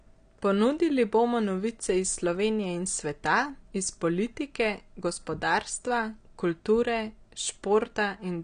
Ponudili bomo novice iz Slovenije in sveta, iz politike, gospodarstva, kulture, športa in